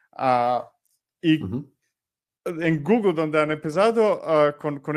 Ah, y en Google, donde han empezado ah, con,